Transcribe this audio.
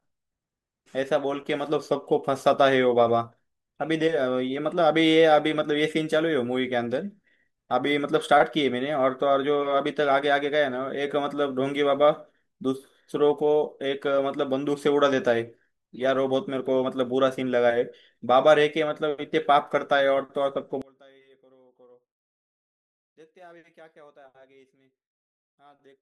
ऐसा बोल के मतलब सबको फंसाता है वो बाबा अभी दे ये मतलब अभी ये अभी मतलब ये सीन चालू है मूवी के अंदर अभी मतलब स्टार्ट किए मैंने और तो और जो अभी तक आगे आगे गया ना एक मतलब ढोंगी बाबा दूसरों को एक मतलब बंदूक से उड़ा देता है यार वो बहुत मेरे को मतलब बुरा सीन लगा है बाबा रह के मतलब इतने पाप करता है और तो और सबको बोलता है ये करो वो करो देखते हैं अभी क्या क्या होता है आगे इसमें हाँ देखता